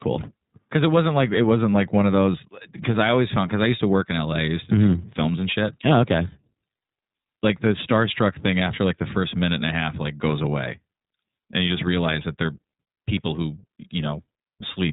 cool. Because it wasn't like it wasn't like one of those. Because I always found because I used to work in LA, I used to mm-hmm. do films and shit. Oh, okay. Like the starstruck thing after like the first minute and a half like goes away, and you just realize that they're people who you know, sleep